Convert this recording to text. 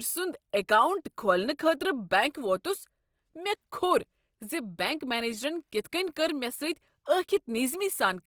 سُند اکاونٹ کھولنہٕ خٲطرٕ بینٛک ووتس مےٚ کھوٚر ز بنٛک منیجرن کتھ کٔنۍ کٔر مےٚ سۭتۍ ٲکھِتھ نیزمی سان